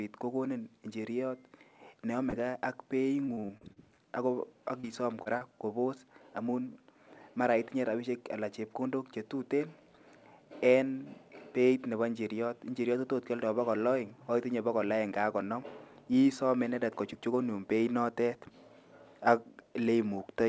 kokonin njiryot neyamegei ak being'ug'. Ak isom kora koposs amuin mara itinye rabishek anan chepkondok che tuten en beiit nebo njiryot. Njiryot kotot kialdo pakal aeng' ak itinye pakal agenge ak konom. Isomei inendet kojukjukanun bei nandet ak leimuktai